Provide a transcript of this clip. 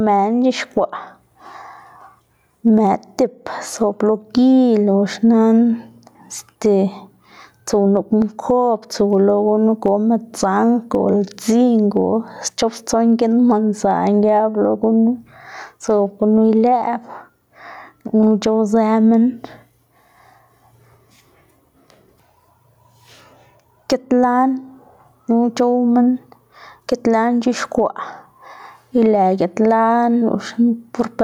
mëna c̲h̲ixkwaꞌ më dip sob lo gi lox nana este tsuw nup nkob tsu lo gunu, go medzanj go, go ldzin go, schop stson giꞌn mansan giab lo gunu, sob gunu ilëꞌb, gunu c̲h̲owzë minn. gitlan gunu c̲h̲ow minn, gitlan c̲h̲ixkwaꞌ ilë gitlan loxna por